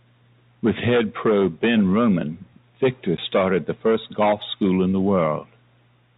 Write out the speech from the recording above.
With head pro Ben Roman Victor started the first golf school in the world.